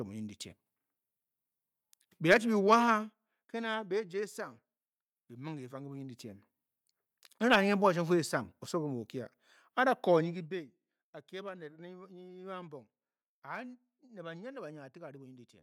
bunyin-dyitiem. Byi da-chi be wa a, ke na be, ja esang bi mig ke fang ndi bunyin-dyitiem, n-ra nyin mbuop kashuu, n-fun, esang osowo nke mu o-kyi a. a-a da ko nyi ktibǐ a kie baned. Ke banmbong ne banyia ne banyia a a ti gě a-ri bunyẽn-dyitiem